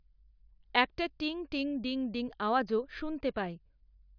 একটা 'টিং টিং ডিং ডিং' আওয়াজও শুনতে পায়।